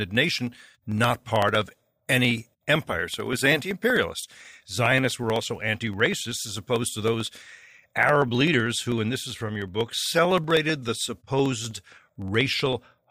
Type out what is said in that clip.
nation, not part of any empire. So it was anti imperialist. Zionists were also anti racist as opposed to those Arab leaders who, and this is from your book, celebrated the supposed racial